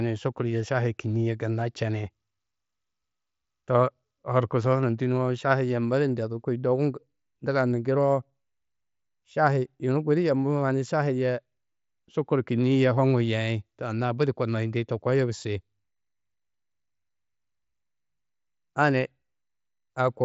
čeni sukur yê šahi kînniĩ yê gunna čeni. To horkusu hunu ndî nuwo šahi yammó du ndedú kô i dogu nduganu ŋgiroo šahi, yunu gudi yemoo mannu šahi yê sukur kînniĩ yê hoŋuũ yeĩ. To anna-ã budi konnoyindi to koo yogusi. A ni a